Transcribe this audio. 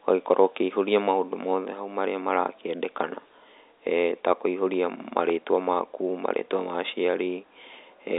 ũgagĩkorwo ũkĩihũria maũndũ mothe hau marĩa marakĩendekana , e ta kũihũria marĩtwa maku , marĩtwa ma aciari,